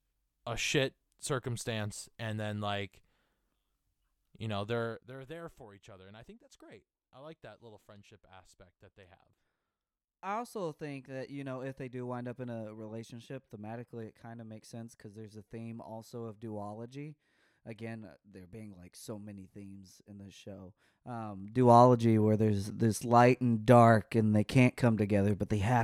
a shit circumstance and then like you know they're they're there for each other and i think that's great i like that little friendship aspect that they have i also think that you know if they do wind up in a relationship thematically it kind of makes sense because there's a theme also of duology again, uh, there being like so many themes in this show. Um, duology, where there's this light and dark, and they can't come together, but they have